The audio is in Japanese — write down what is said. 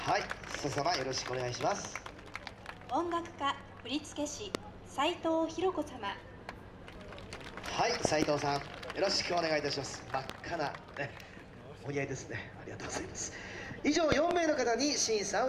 はい須佐様よろしくお願いします音楽家振付師斉藤博子様はい斉藤さんよろしくお願いいたします真っ赤なねお似合いですねありがとうございます以上4名の方に審査を